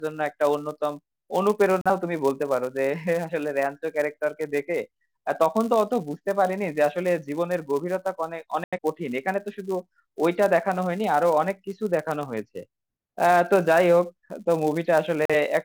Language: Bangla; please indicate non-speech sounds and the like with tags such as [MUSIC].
জন্য একটা অন্যতম অনুপ্রেরণাও তুমি বলতে পারো যে [LAUGHS] আসলে র্যাঞ্চো ক্যারেক্টারকে দেখে আহ, তখন তো অত বুঝতে পারিনি যে আসলে জীবনের গভীরতা অনেক অনেক কঠিন এখানে তো শুধু ওইটা দেখানো হয়নি আরো অনেক কিছু দেখানো হয়েছে আহ, তো যাই হোক তো মুভিটা আসলে